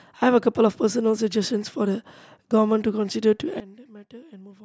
I have a couple of personal suggestions for the Government to consider to end the matter and move